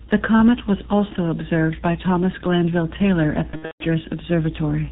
The comet was also observed by Thomas Glanville Taylor at the Madras Observatory.